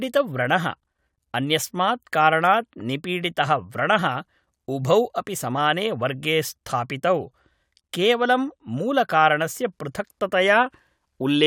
निपीडितव्रणः, अन्यस्मात् कारणात् निपीडितः व्रणः उभौ अपि समाने वर्गे स्थापितौ, केवलं मूलकारणस्य पृथक्ततया